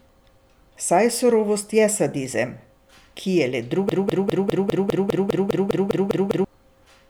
Saj surovost je sadizem, ki je le druga